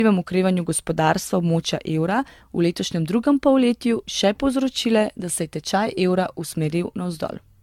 okrevanju gospodarstva območja evra v letošnjem drugem polletju še povzročile, da se je tečaj evra usmeril navzdol.